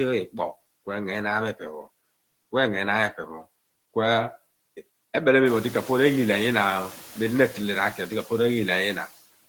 engo ikpo ku engo ehaam mo epe pho ku me engo ehnam mo epe pho ku ebel amem mo odi ka poorh n'aghi laany ina mem di na adele r'aki nli kapoorh aghi laany ina